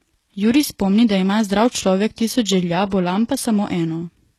Jurij spomni, da ima zdrav človek tisoč želja, bolan pa samo eno.